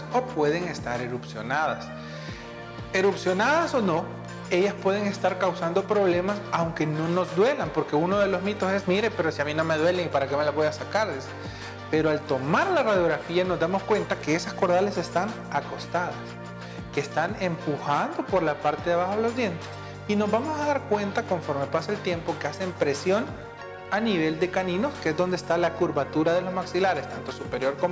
o pueden estar erupcionadas. Erupcionadas o no, ellas pueden estar causando problemas aunque no nos duelan, porque uno de los mitos es, mire, pero si a mí no me duelen, ¿para qué me las voy a sacar? Pero al tomar la radiografía nos damos cuenta que esas cordales están acostadas, que están empujando por la parte de abajo de los dientes y nos vamos a dar cuenta conforme pasa el tiempo que hacen presión a nivel de caninos, que es donde está la curvatura de los maxilares, tanto superior como